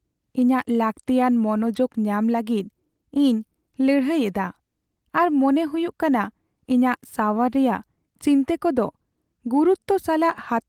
ᱤᱧᱟᱹᱜ ᱞᱟᱹᱠᱛᱤᱭᱟᱱ ᱢᱚᱱᱚᱡᱳᱜ ᱧᱟᱢ ᱞᱟᱹᱜᱤᱫ ᱤᱧ ᱞᱟᱹᱲᱦᱟᱹᱭ ᱮᱫᱟ, ᱟᱨ ᱢᱚᱱᱮ ᱦᱩᱭᱩᱜ ᱠᱟᱱᱟ ᱤᱧᱟᱹᱜ ᱥᱟᱣᱟᱨ ᱨᱮᱭᱟᱜ ᱪᱤᱱᱛᱟᱹ ᱠᱚᱫᱚ ᱜᱩᱨᱩᱛᱛᱚ ᱥᱟᱞᱟᱜ ᱦᱟᱛᱟᱣ